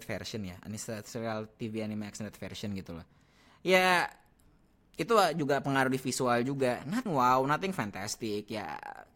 version ya anime serial TV anime extended version gitu loh ya itu juga pengaruh di visual juga nothing wow nothing fantastic ya